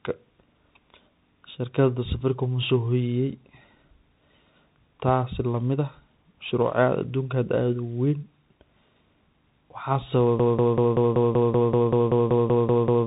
shirkada safaricom usohoyiyay taas lamid ah shuruc yahay adunka uwaweyn waxa sababe